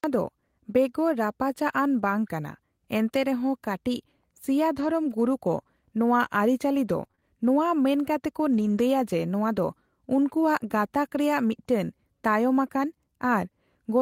ᱱᱚᱣᱟ ᱫᱚ ᱵᱮᱜᱚᱨ ᱨᱟᱯᱟᱪᱟᱜᱼᱟᱱ ᱵᱟᱝ ᱠᱟᱱᱟ ᱮᱱᱛᱮᱨᱮᱦᱚᱸ ᱠᱟᱴᱤᱪ ᱥᱤᱭᱟ ᱫᱷᱚᱨᱚᱢ ᱜᱩᱨᱩᱠᱚ ᱱᱚᱣᱟ ᱟᱹᱨᱤᱼᱪᱟᱹᱞᱤ ᱫᱚ ᱱᱚᱣᱟ ᱢᱮᱱ ᱠᱟᱛᱮ ᱠᱚ ᱱᱤᱱᱫᱟᱹᱭᱟ ᱡᱮ ᱱᱚᱣᱟ ᱫᱚ ᱩᱱᱠᱩᱭᱟᱜ ᱜᱟᱸᱛᱟᱠ ᱨᱮᱭᱟᱜ ᱢᱤᱫᱴᱮᱱ ᱛᱟᱭᱚᱢ ᱟᱠᱟᱱ ᱟᱨ